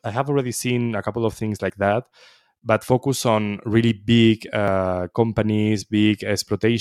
I have already seen a couple of things like that, but focus on really big uh, companies, big exploitations.